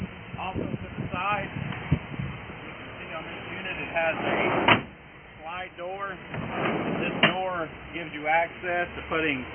Also to the side, you can see on this unit it has a slide door this door gives you access to putting